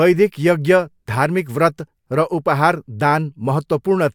वैदिक यज्ञ, धार्मिक व्रत र उपहार दान महत्त्वपूर्ण